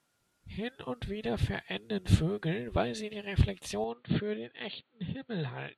Hin und wieder verenden Vögel, weil sie die Reflexion für den echten Himmel halten.